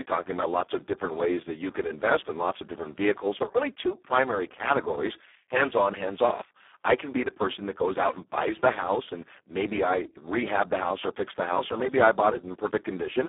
talking about lots of different ways that you can invest in lots of different vehicles, but really two primary categories hands on, hands off. I can be the person that goes out and buys the house and maybe I rehab the house or fix the house or maybe I bought it in perfect condition.